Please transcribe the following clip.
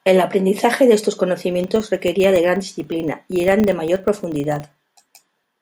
El aprendizaje de estos conocimientos requería de gran disciplina y eran de mayor profundidad.